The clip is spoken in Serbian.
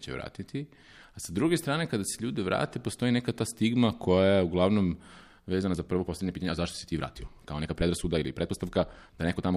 vratiti, a sa druge strane kada se ljude vrate postoji neka ta stigma koja je uglavnom vezana za prvo postavljanje pitanja, a zašto si ti vratio? Kao neka predrasuda ili pretpostavka da neko tamo